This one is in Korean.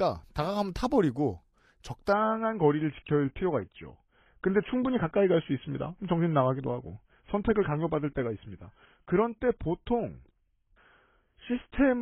다가가면 타버리고 적당한 거리를 지켜야 할 필요가 있죠. 근데 충분히 가까이 갈 수 있습니다. 정신 나가기도 하고 선택을 강요받을 때가 있습니다. 그런 때 보통